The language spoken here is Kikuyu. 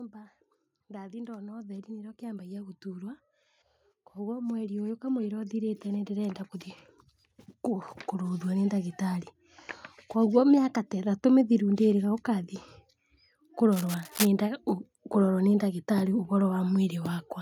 nyũmba ndathi ndona ũtheri nĩrĩo kĩambagĩiagũturwo, kwoguo mweri ũyũ kamũira ũthirĩte nĩndĩrenda kũthii kũrorwa nĩndagĩtarĩ, kwoguo mĩaka ta ĩthatũ mĩthiru ndĩrĩga gũkathi kũrorwa nĩndagĩtarĩ ũhoro wa mwĩrĩ wakwa.